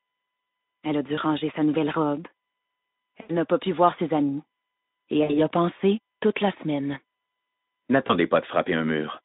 Elle a dû ranger sa nouvelle robe. n'a pas pu voir ses amis. Et y a pensé toute la semaine. N'attendez pas de frapper un mur.